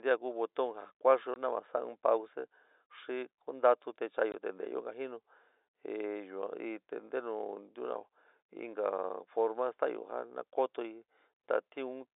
ntilia kuu botón ja kuaxio navu sola in pause xii kuntato te chaaya te tneep in sorjiinu ee yua te ntenu into forma staayo nuu na kotoor- latun